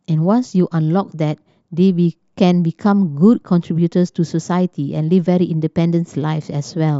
and once you unlock that they be can become good contributors to society and live very independent life as well